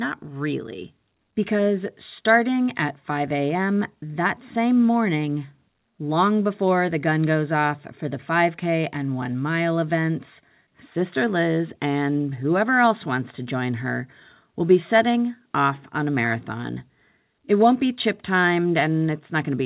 not really. Because starting at 5 a.m. that same morning, long before the gun goes off for the 5K and 1 mile events, Sister Liz and whoever else wants to join her will be setting off on a marathon. It won't be chip timed and it's not going to be